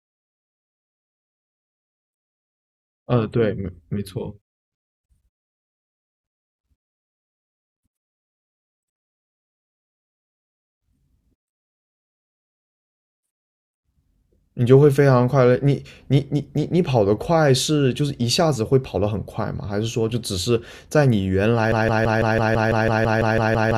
呃，对，没没错。你就会非常快乐。你你你你你跑得快是就是一下子会跑得很快吗？还是说就只是在你原来